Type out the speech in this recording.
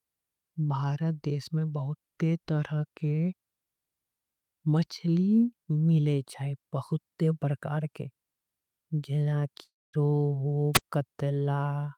बारत देश में बहुत्ते तरह के मचली मिले चाए। बहुत्ते बरकार के जिना, कीरो, कतला,